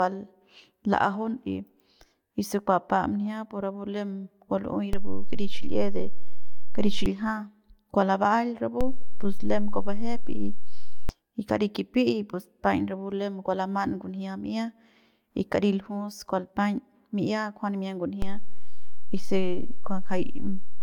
la'ajaun y se kua papa njia pu rapu lem kua lu'uey rapu kari xil'ie de de kari xiljia kua laba'ail rapu pus lem kua bajep y kari kipi'i pus paiñ rapu lem kua laman ngunjia mi'ia y kar ljus kua paiñ mi'ia kua kujuan nimia ngunjia y se kua ngajai jay